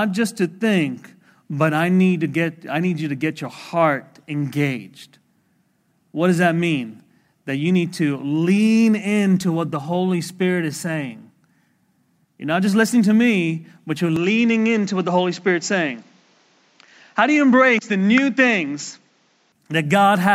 just to think, but I need to get I need you to get your heart engaged. What does that mean? That you need to lean into what the Holy Spirit is saying. You're not just listening to me, but you're leaning into what the Holy Spirit's saying. How do you embrace the new things that God